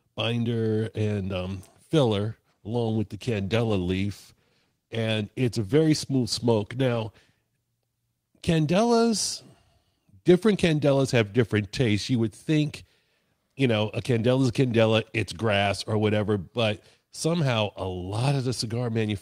binder and um, filler along with the Candela leaf. And it's a very smooth smoke. Now, Candelas, different Candelas have different tastes. You would think you know, a candela is a candela, it's grass or whatever. But somehow, a lot of the cigar